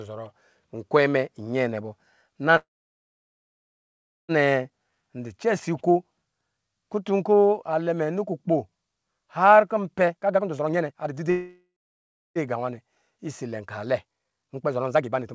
zɔrɔ nkwɛ mɛ nyɛɛ nɛ bɔ na nɛɛ ndɔ cɛ si nko kutun kɔ alɛ mɛ nɔ kukpo har kɔ npɛ kɔ aga kɔ nzɔrɔ nyɛnɛ adɔ dzidzi aga nwa nɛ isiilɛ nkalɛ nkpɛ zɔrɔ nza gibanɛ